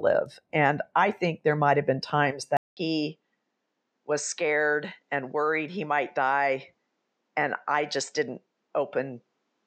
live. And I think there might have been times that he was scared and worried he might die. And I just didn't open